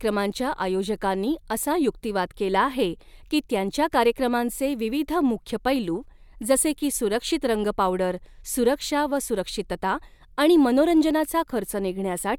कार्यक्रमांच्या आयोजकांनी असा युक्तिवाद केला आहे की, त्यांच्या कार्यक्रमांचे विविध मुख्य पैलू, जसे की सुरक्षित रंग पावडर, सुरक्षा व सुरक्षितता आणि मनोरंजनाचा खर्च निघण्यासाठी